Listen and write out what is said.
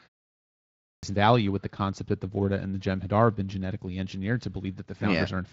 value with the concept that the Vorta and the Jem'Hadar have been genetically engineered to believe that the founders yeah. are